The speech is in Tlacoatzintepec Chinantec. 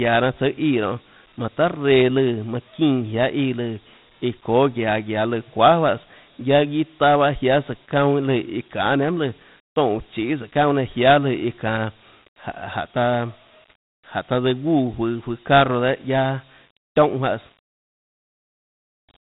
guiaå nanã tsùâ íã nonê manã tahà reã lùã manã çínã jiáâ íã lùã iã çóâ guiaå guiaå lùã çuahà juáhãs guiaâ guiâ taâ bahâ jiáâ søã çaunâ lùã iã çanê nenhà mønâ lùã tonè chiê søã çaunâ nenã jiáâ lùã iã çanå jánhå jánhå taã jánhå taã tsøã gúã juøå juøå carro dehâ guiaâ tiónhãs juáhãs